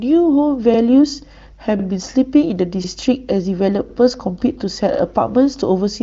new home values have been slipping in the district as developers compete to sell apartments to overseas